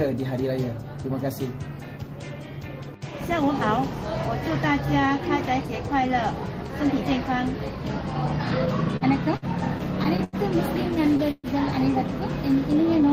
di hari raya. Terima kasih.